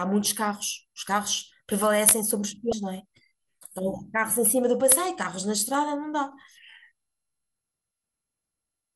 há muitos carros, os carros prevalecem sobre os peões, não é? Então, carros em cima do passeio, carros na estrada, não dá.